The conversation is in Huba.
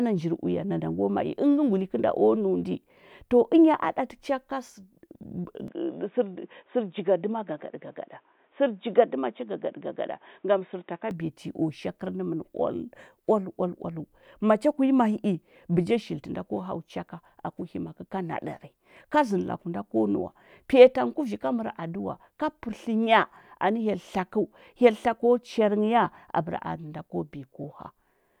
ana njir uya nanda ngo ma i, əngə ngə nguli kənda o nəundi. To ənya a ɗati cha ka sər jigadəma agaɗə gagaɗa, sər jigadəma cha gagaɗə gagaɗa. Ngam sərtaka biyatə o shakər nəmən oal oal oal oaləu. Macha ku imahi i bəja shilitə nda ko hau cha ka aku hima ka ka naɗari, ka zəndə laku nda ko nəuwa. Piya tang ku vi ka mər aduwa ka pətlənya anə hyel tlakəu, hyel tlakə o char nghə ya abər a ndə nda ko biya ko həa.